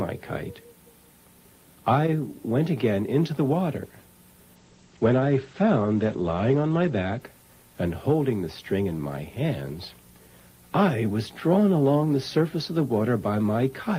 my kite, I went again into the water, when I found that lying on my back and holding the string in my hands, I was drawn along the surface of the water by my kite